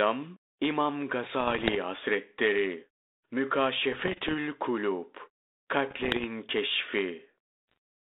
İmam Gazali Hazretleri Mükaşefetül Kulub Kalplerin Keşfi